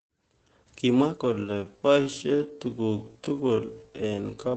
Kimwa kole boishei tukuk tukul eng